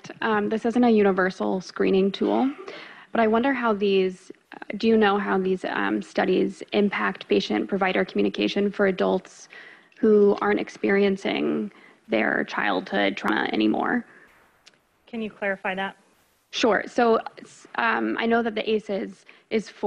um, this isn't a universal screening tool, but I wonder how these do you know how these um, studies impact patient provider communication for adults who aren't experiencing their childhood trauma anymore? Can you clarify that? Sure. So um, I know that the ACEs is